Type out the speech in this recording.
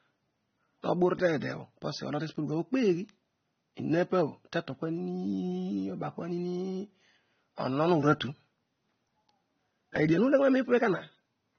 toburteede bho poseghe ologh tesiopobho di kuabho okpeghi malpabhi teto kuamiu obakuawii ohoh owuur atu edhaii aroehopobho ekoha